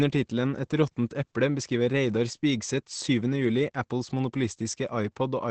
Under tittelen "Et råttent eple" beskriver Reidar Spigseth 7. juli Apples monopolistiske iPod- og